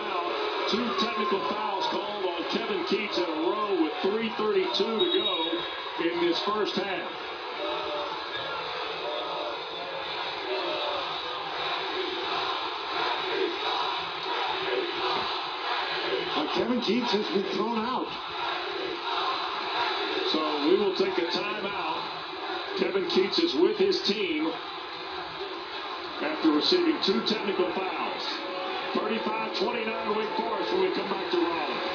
timeout, two technical fouls called on Kevin Keatts in a row with 3.32 to go in this first half. Uh, Kevin Keatts has been thrown out. So we will take a timeout. Kevin Keatts is with his team after receiving two technical fouls. 35-29.